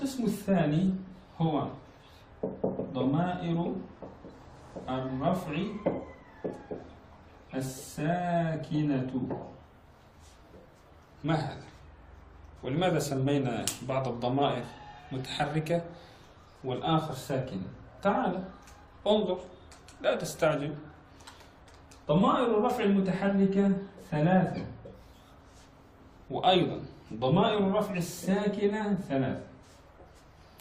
الثاني هو ضمائر الرفع الساكنة ما هذا؟ ولماذا سمينا بعض الضمائر متحركة والآخر ساكنة؟ تعال انظر لا تستعجل ضمائر الرفع المتحركة ثلاثة وأيضا ضمائر الرفع الساكنة ثلاثة